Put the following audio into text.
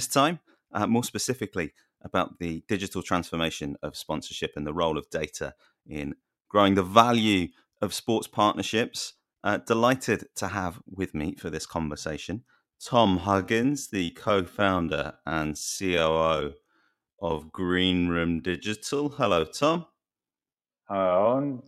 time, uh, more specifically about the digital transformation of sponsorship and the role of data in growing the value of sports partnerships. Uh, delighted to have with me for this conversation Tom Huggins, the co founder and COO of Greenroom Digital. Hello, Tom. Hi, Eoin.